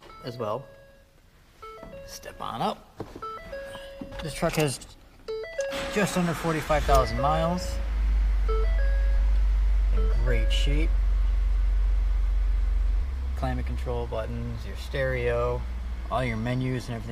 as well. Step on up. this truck has just under 45,000 miles. In great shape. climate control buttons, your stereo, all your menus and everything